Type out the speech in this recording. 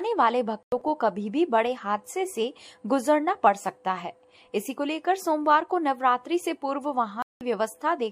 वाले भक्तों को कभी भी बड़े हादसे से गुजरना पड़ सकता है इसी को लेकर सोमवार को नवरात्रि से पूर्व वहां व्यवस्था